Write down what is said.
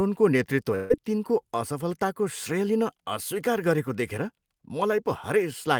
नेतृत्वले तिनको असफलताको श्रेय लिन अस्वीकार गरेको देखेर मलाई पो हरेस